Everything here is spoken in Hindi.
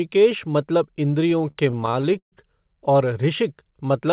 ऋषिकेश मलतब इंद्रियों के मालिक और ऋषिक मतलब